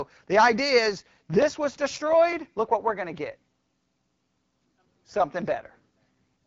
the idea is this was destroyed. Look what we're going to get something better.